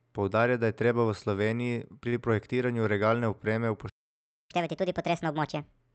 Poudarja, da je treba v Sloveniji pri projektiranju regalne opreme upoštevati tudi potresno območje.